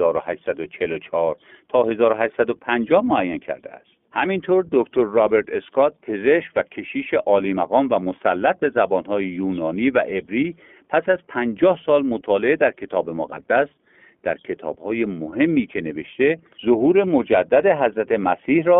1844 تا 1850 معین کرده است. همینطور دکتر رابرت اسکات پزشک و کشیش عالی مقام و مسلط به زبانهای یونانی و عبری پس از 50 سال مطالعه در کتاب مقدس در کتابهای مهمی که نوشته ظهور مجدد حضرت مسیح را